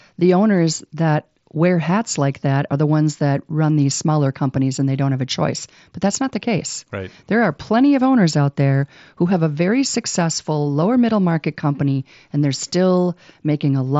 the owners that wear hats like that are the ones that run these smaller companies and they don't have a choice. But that's not the case. Right. There are plenty of owners out there who have a very successful lower middle market company and they're still making a